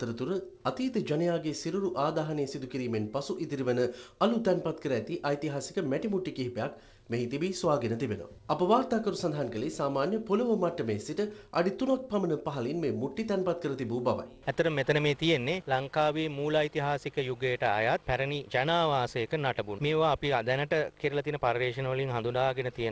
අතරතුර අතීත ජනයාගේ සිරුරු ආදාහනය සිදු කිරීමෙන් පසු ඉදිරිවන අලුත් තැන්පත් කර ඇති ඓතිහාසික මැටිමුට්ටි කිහිපයක් මෙහි තිබීස්වාගෙන තිබෙනවා. අප වාර්තාකරු සඳහන් කළේ සාමාන්‍ය පොළොව මට්ටමේ සිට අඩි තුනක් පමණ පහලින් මේ මුට්ටි තැන්පත් කර තිබූ බවයි. ඇතර මෙතන මේ තියෙන්නේ ලංකාවේ මූලායිතිහාසික යුගයට ආයත් පැරණි ජනාවාසයක නටබුන්. මේවා අපි අදැනට කෙරලා තියෙන පර්යේෂණ වලින් හඳුනාගෙන